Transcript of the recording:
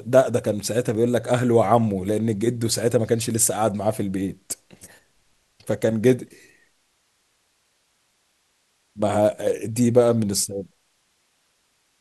ده ده كان ساعتها بيقول لك اهله وعمه لان جده ساعتها ما كانش لسه قاعد معاه في البيت فكان جد ما دي بقى من الس...